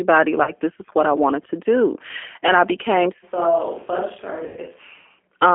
everybody like this is what I wanted to do. And I became so frustrated.